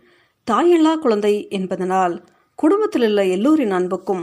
தாயில்லா குழந்தை என்பதனால் குடும்பத்தில் உள்ள எல்லோரின் அன்புக்கும்